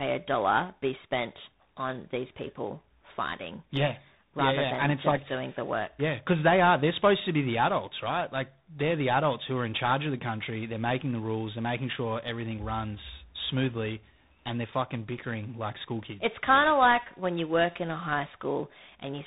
dollar be spent on these people fighting. Yeah rather yeah, yeah. than and it's just like, doing the work. Yeah, because they are they're supposed to be the adults, right? Like they're the adults who are in charge of the country. They're making the rules. They're making sure everything runs smoothly. And they're fucking bickering like school kids. It's kind of like when you work in a high school and you